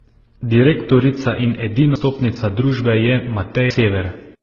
Direktorica in edina zastopnica družbe je Mateja Sever.